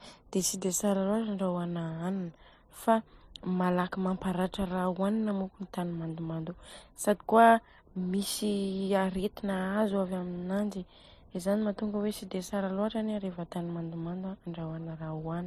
dia tsy dia tsara loatra andrahoana hanina fa malaky mamparatra. Raha ohanina moko i raha mandomando io sady kôa misy aretina azo aminanjy. Dia zany mantonga hoe tsy dia tsara loatra reva tany mandomando andrahoana raha ohanina.